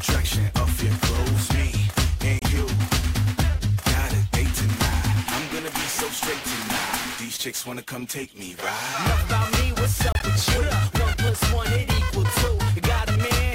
subtraction of your clothes. Me and you got a date tonight. I'm gonna be so straight tonight. These chicks wanna come take me right. Enough about me. What's up with you? One plus one it equal two. You got a man.